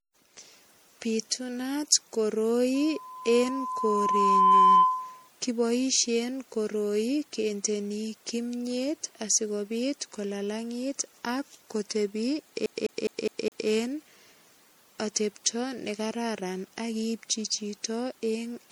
Bitunat kiroi en korenyun. Kiboisien koroi kenteni kimnyet asikopit kolalangit ak kotepi en atepto ne kararan ak ipchi chito eng